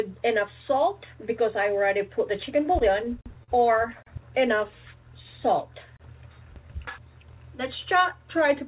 enough salt because I already put the chicken bouillon or enough salt. Let's try to